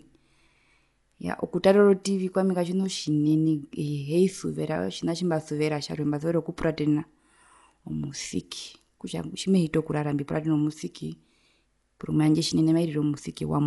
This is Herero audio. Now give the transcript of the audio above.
iyaa okutarera o tv kwami katjina otjinene hiyeiusuvera otjina tjimbasuvera mbasuvera omusiki tjimehiti okurara mbipuratena omusiki porumwe tjandje tjinene mairire omusiki wa